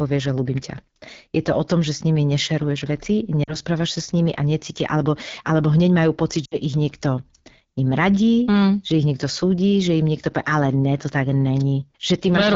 povie, že ľúbim ťa. Je to o tom, že s nimi nešeruješ veci, nerozprávaš sa s nimi a necítia, alebo, alebo hneď majú pocit, ich niekto im radí, mm. že ich niekto súdi, že im niekto povie, ale ne, to tak není. Že ty máš